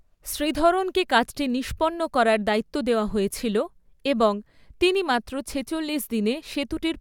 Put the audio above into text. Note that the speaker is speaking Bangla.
শ্রীধরনকে কাজটি নিষ্পন্ন করার দায়িত্ব দেওয়া হয়েছিল এবং তিনি মাত্র ছেচল্লিশ দিনে সেতুটির